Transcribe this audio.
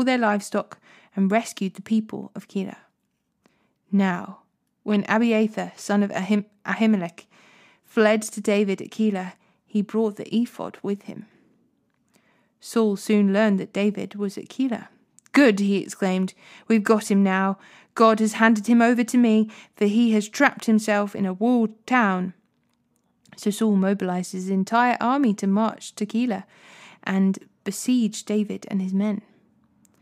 their livestock and rescued the people of Keilah. Now, when Abiathar, son of Ahim- Ahimelech, fled to David at Keilah, he brought the ephod with him. Saul soon learned that David was at Keilah. Good, he exclaimed. We've got him now. God has handed him over to me, for he has trapped himself in a walled town. So Saul mobilized his entire army to march to Keilah and besiege David and his men.